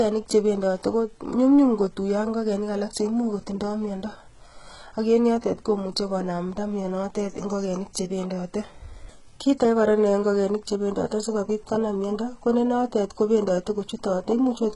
ngokenik chebendotiko nyumnyum kotuiyo ak ingokenik alak cheimuch kotindai miando ak en yotet komuchei konamta mionotet ingokenik chebenditei. kit age kora. neyaei ngokenik chebendotei sikobit konam miondo ko ni notet kobendotei ako chututei, imuch akot